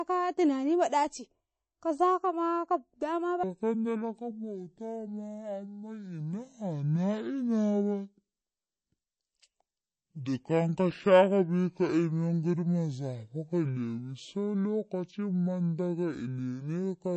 daka tinani madaci ka zakama ka damabi kandala ka bautama amman ina na inabai dukan shakabe ka emen gidi manzafaka lewi selokaci mandagai ilenekaye